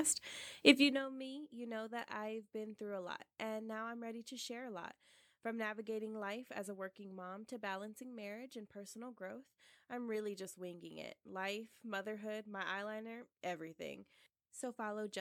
If you know me, you know that I've been through a lot, and now I'm ready to share a lot. From navigating life as a working mom to balancing marriage and personal growth, I'm really just winging it. Life, motherhood, my eyeliner, everything. So follow